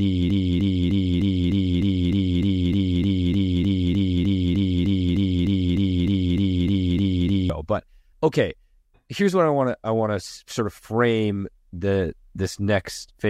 show. But okay, here's what I want to I want to sort of frame the this next phase